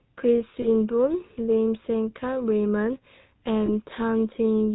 Kuik Swee Boon Lim Sen Keat Raymond and Tan Tee